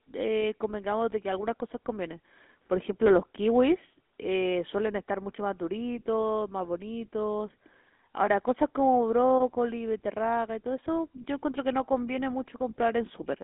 eh, convengamos de que algunas cosas convienen. Por ejemplo, los kiwis eh, suelen estar mucho más duritos, más bonitos. Ahora, cosas como brócoli, beterraga y todo eso, yo encuentro que no conviene mucho comprar en súper.